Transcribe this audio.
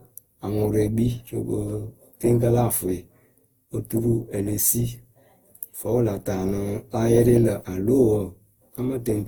aŋʊrʊ ekpii rɨ rɨ teŋkɨlaafʊɩ Oturu e le si, vǝ́ wɨ la taanɨ, la yɩrɩ lǝ̈ alo wɔɔ áa mɨ tɛŋ